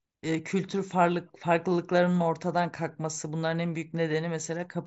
e, kültür farlılık, farklılıklarının ortadan kalkması bunların en büyük nedeni mesela